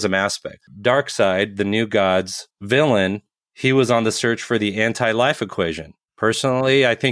aspect. Darkseid, the new gods villain he was on the search for the anti life equation. Personally, I think